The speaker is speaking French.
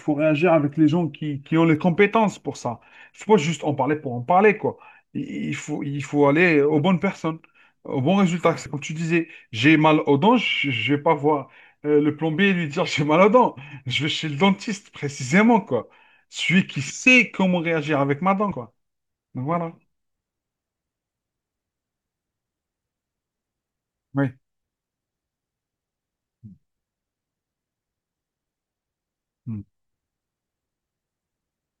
faut réagir avec les gens qui, qui ont les compétences pour ça. Il faut pas juste en parler pour en parler, quoi. Il, il faut, il faut aller aux bonnes personnes, aux bons résultats. C'est comme tu disais, j'ai mal aux dents, je, je vais pas voir euh, le plombier et lui dire j'ai mal aux dents. Je vais chez le dentiste, précisément, quoi. Celui qui sait comment réagir avec ma dent, quoi. Donc voilà. Oui. Mm,